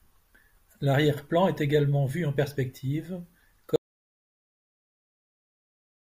L'arrière-plan est également vue en perspective, comme